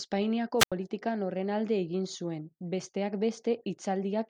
Espainiako politikan horren alde egin zuen, besteak beste hitzaldiak